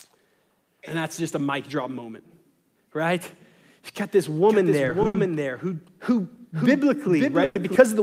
And that's just a mic drop moment, right? You've got this woman there who, who biblically, right, because of the